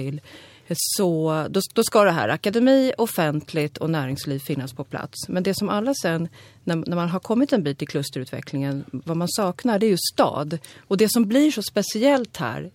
till så då, då, ska det här akademi, offentligt och näringsliv finnas på plats. Men det som alla sen, när, när, man har kommit en bit i klusterutvecklingen, vad man saknar det är ju stad. Och det som blir så speciellt här,